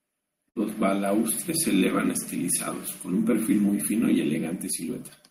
Los balaustres se elevan estilizados, con un perfil muy fino y elegante silueta.